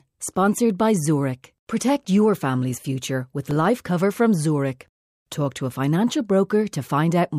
sponsored by Zurich. Protect your family's future with life cover from Zurich. Talk to a financial broker to find out